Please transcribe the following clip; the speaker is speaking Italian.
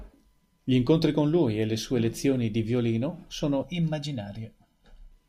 Gli incontri con lui e le sue lezioni di violino sono immaginarie.